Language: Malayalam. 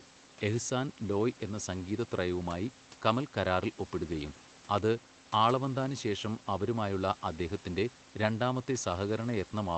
എഹ്സാൻ, ലോയ് എന്ന സംഗീത ത്രയവുമായി കമൽ കരാറിൽ ഒപ്പിടുകയും അത് ആളവന്താന് ശേഷം അവരുമായുള്ള അദ്ദേഹത്തിൻ്റെ രണ്ടാമത്തെ സഹകരണ യത്നമാവുകയും